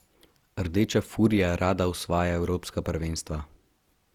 Rdeča furija rada osvaja evropska prvenstva.